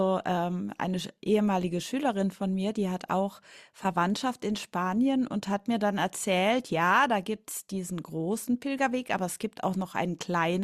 ähm, eine sch- ehemalige Schülerin von mir, die hat auch Verwandtschaft in Spanien und hat mir dann erzählt, ja, da gibt's diesen großen Pilgerweg, aber es gibt auch noch einen kleineren,